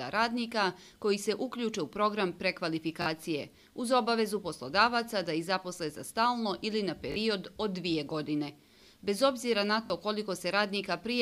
radnika koji se uključe u program prekvalifikacije uz obavezu poslodavaca da i zaposle za stalno ili na period od dvije godine. Bez obzira na to koliko se radnika prijavi